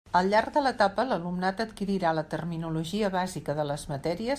Al llarg de l'etapa l'alumnat adquirirà la terminologia bàsica de les matèries